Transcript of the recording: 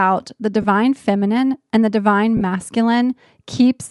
about the divine feminine and the divine masculine keeps